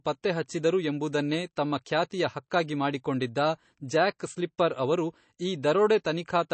ಪತ್ತೆಹಚ್ಚಿದರು ಎಂಬುದನ್ನೇ ತಮ್ಮ ಖ್ಯಾತಿಯ ಹಕ್ಕಾಗಿ ಮಾಡಿಕೊಂಡಿದ್ದ ಜ್ಯಾಕ್ ಸ್ಲಿಪ್ಪರ್ ಅವರು ಈ ದರೋಡೆ ತನಿಖಾ